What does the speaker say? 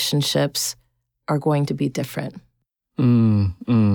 relationships are going to be different? Mm,